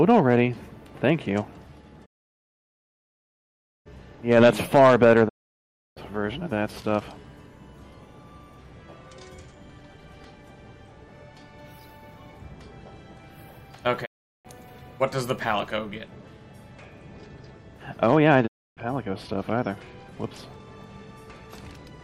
already. Thank you. Yeah, that's far better than version of that stuff. Okay. What does the Palico get? Oh yeah, I didn't Palico stuff either. Whoops.